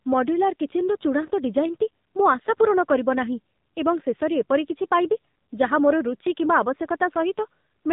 modular କିଚେନ୍‌ରେ ଚୂଡାନ୍ତ ଡିଜାଇନ୍‌ଟି ମୋ ଆଶା ପୂରଣ କରିବ ନାହିଁ, ଏବଂ ଶେଷରେ ଏପରି କିଛି ପାଇବି, ଯାହା ମୋର ରୁଚି କିମ୍ବା ଆବଶ୍ୟକତା ସହିତ